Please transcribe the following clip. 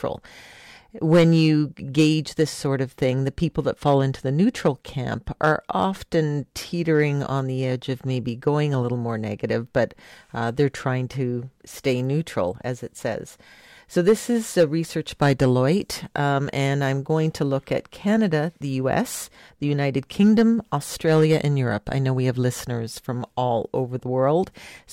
when you gauge this sort of thing, the people that fall into the neutral camp are often teetering on the edge of maybe going a little more negative, but uh, they're trying to stay neutral, as it says. So, this is research by Deloitte, um, and I'm going to look at Canada, the US, the United Kingdom, Australia, and Europe. I know we have listeners from all over the world,